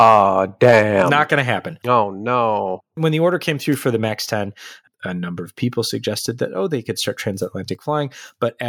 Ah, oh, damn. Not going to happen. Oh, no. When the order came through for the MAX 10, a number of people suggested that, oh, they could start transatlantic flying. But